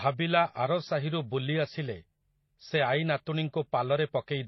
ଭାବିଲା ଆର ସାହିରୁ ବୁଲି ଆସିଲେ, ସେ ଆଈନାତୁଣୀଙ୍କୁ ପାଲରେ ପକେଇଦେବ